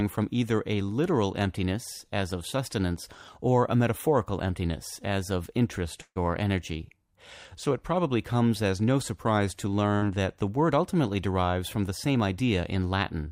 from either a literal emptiness, as of sustenance, or a metaphorical emptiness, as of interest or energy. So it probably comes as no surprise to learn that the word ultimately derives from the same idea in Latin.